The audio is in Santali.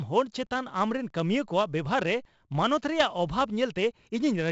ᱦᱚᱲ ᱪᱮᱛᱟᱱ ᱟᱢᱨᱮᱱ ᱠᱟᱹᱢᱤᱭᱟᱹ ᱠᱚᱣᱟᱜ ᱵᱮᱣᱦᱟᱨ ᱨᱮ ᱢᱟᱱᱚᱛ ᱨᱮᱭᱟᱜ ᱚᱵᱷᱟᱵᱽ ᱧᱮᱞᱛᱮ ᱤᱧᱤᱧ